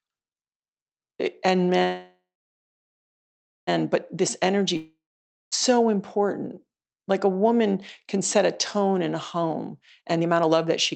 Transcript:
and men, but this energy, so important. Like a woman can set a tone in a home and the amount of love that she